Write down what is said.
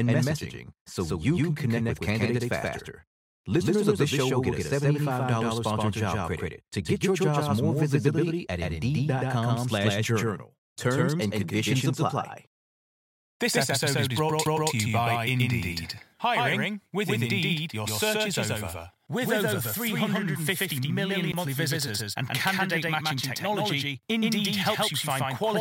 and messaging so you can connect with candidates faster. Listeners of this show will get a $75 sponsored job credit to get your jobs more visibility at Indeed.com slash journal. Terms and conditions apply. This episode is brought to you by Indeed. Hiring? With Indeed, your search is over. With over 350 million monthly visitors and candidate matching technology, Indeed helps you find quality